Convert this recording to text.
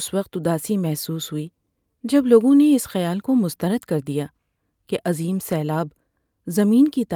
اس وقت اداسی محسوس ہوئی جب لوگوں نے اس خیال کو مسترد کر دیا کہ عظیم سیلاب زمین کی